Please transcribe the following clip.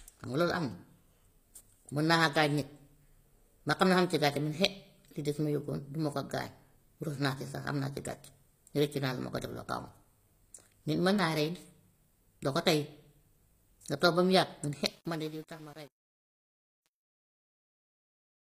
xam nga loolu am na. Mun naa gaañ nit, ma xam ne amu ci gàcce ma ne he kii de su ma yëgoon du ma ko gaañ rus naa ci sax am naa ci gàcce, rëccu naa li ma ko defloo kaw ma ko. Nit mën naa rey doo ko tey nga toog ba mu yàgg ne he man de li tax ma rey ko maa ngi rëccu li tax ma rey ko